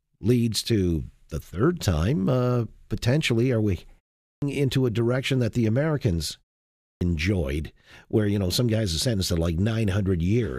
leads to the third time, uh, potentially, are we heading into a direction that the Americans enjoyed, where you know some guys are sentenced to like 900 years,